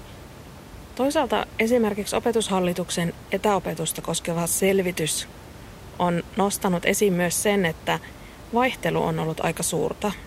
Toisaalta esimerkiksi opetushallituksen etäopetusta koskeva selvitys on nostanut esiin myös sen, että vaihtelu on ollut aika suurta.